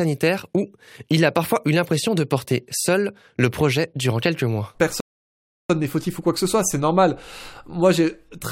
sanitaire où il a parfois eu l'impression de porter seul le projet durant quelques mois. Personne n'est fautif ou quoi que ce soit, c'est normal. Moi, j'ai